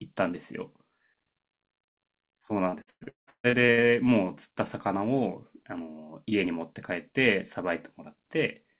行ったんですよ。そうなんです。それでもう釣った魚をあの家に持って帰ってさばいてもらって